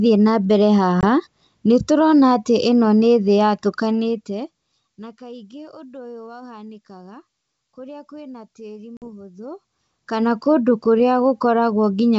nambere haha, nĩtũrona atĩ ĩno nĩ thĩ yatũkanĩte, na kaingĩ ũndũ ũyũ ũhanĩkaga, kũrĩa kwĩ na tĩri mũhũthu, kana kũndũ kũria gũkoragwo nginya